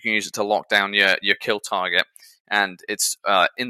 can use it to lock down your your kill target, and it's uh, in